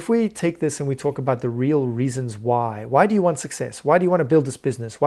if we take this and we talk about the real reasons why, why do you want success? Why do you want to build this business? Why